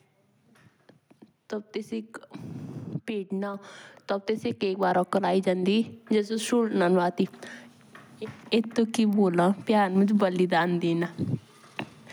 ए जेबी से संडे नू आति ता इटुक बोला पियर मुज ब्लिडन